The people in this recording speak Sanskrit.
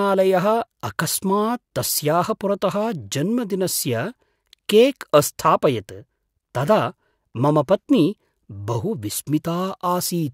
भोजनालयः अकस्मात् तस्याः पुरतः जन्मदिनस्य केक् अस्थापयत् तदा मम पत्नी बहु विस्मिता आसीत्।